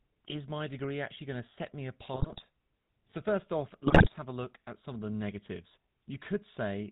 Is my degree actually going to set me apart? So, first off, let's have a look at some of the negatives. You could say